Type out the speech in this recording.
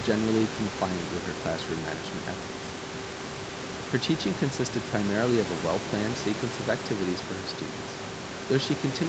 generally compliant with her classroom management efforts. Her teaching consisted primarily of a well planned sequence of activities for her students, though she continued